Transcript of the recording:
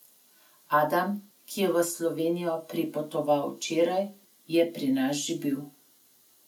Adam, ki je v Slovenijo pripotoval včeraj, je pri nas že bil.